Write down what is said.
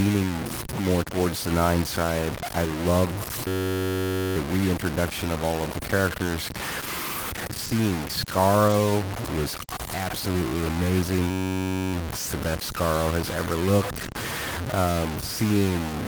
leaning more towards the 9 side. I loved the reintroduction of all of the characters. Seeing Skaro was absolutely amazing. It's the best Skaro has ever looked. Um, seeing